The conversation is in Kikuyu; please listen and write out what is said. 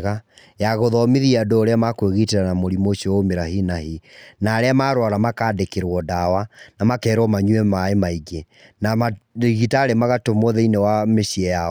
mĩega ya gũthomithia andũ ũrĩa makwĩgitĩra na mũrimũ ũcio waumĩra hi na hi na arĩa marũara makandĩkĩrwo ndawa na makerwo manyue maĩ maingĩ na mandagĩtarĩ magatũmwo thĩiniĩ wa mĩciĩ yao